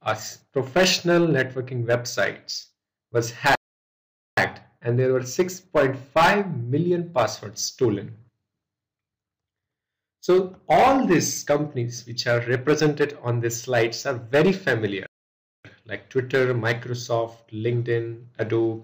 a professional networking website, was hacked and there were 6.5 million passwords stolen. So all these companies which are represented on these slides are very familiar like Twitter, Microsoft, LinkedIn, Adobe,